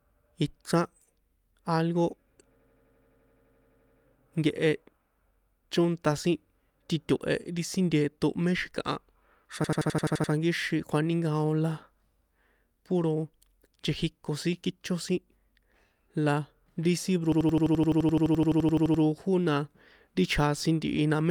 ichrán algo nkehe chónta sin títo̱he̱ ri sin nteṭo mé xi̱kaha xrankíxin kjuanínkaon la puro nchekjiko sin kícho sin la ri sin brujo na ti chjasin ntihi na